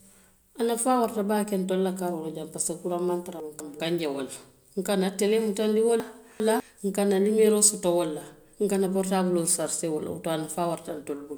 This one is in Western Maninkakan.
A nafaa warata baake ntelu karoo la jaŋ baake pasiko kuraŋ maŋ tara n bulu n ka n je wo le n ka n na telee mutandi wo le la, n ka n na liimeeroo soto wo le la, n ka n na porotaabuloo sarasee wo le la woto a nafaa warata ntelu bulu